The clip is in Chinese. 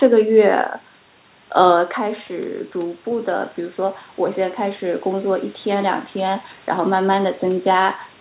个月，呃，开始逐步的，比如说我先开始工作一天两天，然后慢慢的增加，